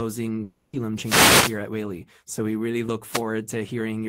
proposing curriculum changes here at Whaley. So we really look forward to hearing